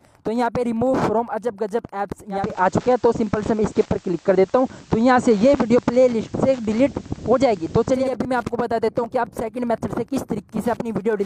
तो यहाँ पे रिमूव फ्रॉम अजब गजब ऐप्स यहाँ पे आ चुके हैं तो सिंपल से मैं इसके ऊपर क्लिक कर देता हूँ तो यहाँ से ये वीडियो प्ले लिस्ट से डिलीट हो जाएगी तो चलिए अभी मैं आपको बता देता हूँ कि आप सेकंड मेथड से किस तरीके से अपनी वीडियो